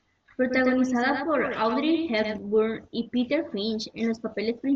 Protagonizada por Audrey Hepburn y Peter Finch en los papeles